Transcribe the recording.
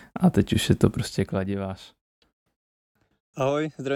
a teď už je to prostě kladiváš. Ahoj, zdravím